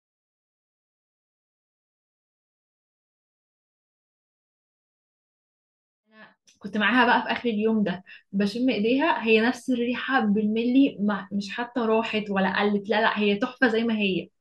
روحي عايزك تلفي البلد كلها وترجعي في اخر اليوم انا كنت معاها بقى في اخر اليوم ده بشم ايديها هي نفس الريحه بالملي ما مش حتى راحت ولا قلت لا لا هي تحفه زي ما هي